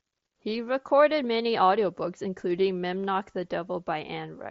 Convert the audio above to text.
He recorded many audiobooks, including "Memnoch the Devil" by Anne